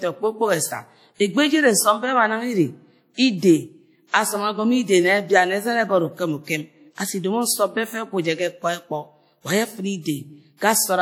eto kpok kpok ẹsa egbe eje ere nsop ewa nang ere, ide asou agowọ ide na ebia ezẹn egot ukene ukem asi domo ye nsop. be efẹ eguu je ga ekpo ga ẹkpo ga ekpo wa aye effin ide ga so.